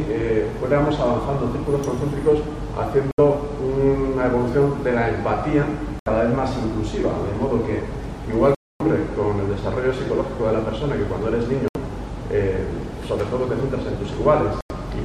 eh, fuéramos avanzando en círculos concéntricos haciendo una evolución de la empatía cada vez más inclusiva, de modo que, igual ocurre con el desarrollo psicológico de la persona, que cuando eres niño, eh, sobre todo te centras en tus iguales y